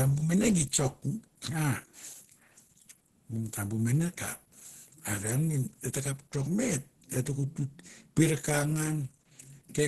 matambu mene gi tsok, bu matambu mene kap. Are ian e ta kap tok mi eta ko tut perka ngan, ke